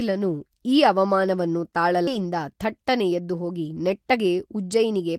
ಈ ಅವಮಾನವನ್ನು ತಾಳಲಾಗದೆ ಸಭೆಯಿಂದ ಥಟ್ಟನೆ ಎದ್ದು ಹೋಗಿ ನೆಟ್ಟಗೇ ಉಜ್ಜಯಿನಿಗೆ